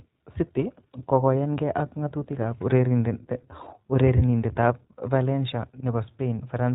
City kokoyanke ak ngatutik ab urerenindet ab Valencia nebo Spain Ferran